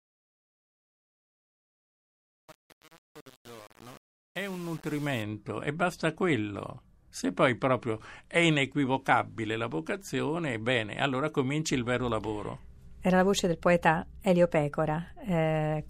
anche un, per qualche minuto del giorno è un nutrimento e basta quello. Se poi proprio è inequivocabile la vocazione, bene, allora cominci il vero lavoro. Era la voce del poeta Elio Pecora, eh,